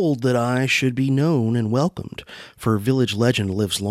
that I should be known and welcomed, for village legend lives long.